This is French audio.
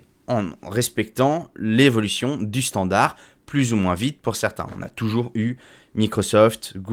en respectant l'évolution du standard plus ou moins vite pour certains. On a toujours eu Microsoft,